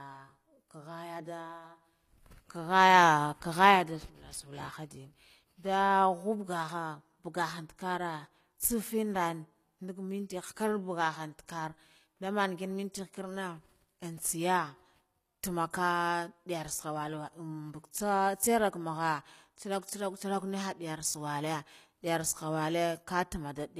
khahaya, da khahaya khkhaya da sulla sulla dina nda hupp gaha bugahan takkar tseffendan ndak miti khakar, ba gahan takkar nda mangin miti khukarna in tseya tuma ka ndiyar tseha walle walle ambuk tsa tsera kummugha turak turrak niye annus wake ndiyar tsaha wake ka tama da